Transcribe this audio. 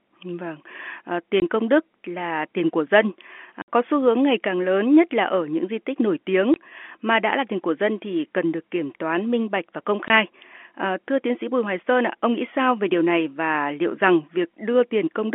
Vâng, à, tiền công đức là tiền của dân, à, có xu hướng ngày càng lớn nhất là ở những di tích nổi tiếng, mà đã là tiền của dân thì cần được kiểm toán minh bạch và công khai. À, thưa tiến sĩ Bùi Hoài Sơn, à, ông nghĩ sao về điều này và liệu rằng việc đưa tiền công